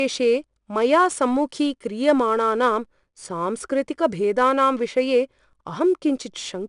मया सम्मुखीक्रियमाणानां सांस्कृतिकभेदानां विषये अहं किञ्चित्